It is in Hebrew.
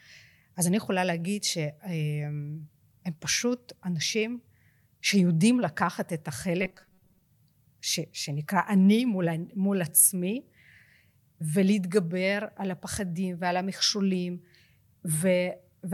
אז אני יכולה להגיד שהם אה, פשוט אנשים שיודעים לקחת את החלק ש, שנקרא אני מול, מול עצמי ולהתגבר על הפחדים ועל המכשולים ו,